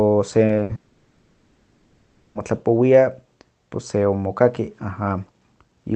se- seonmotlapowia pus seonmokaki, aha.